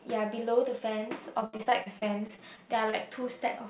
ya below the fence or beside the fence there are like two stack of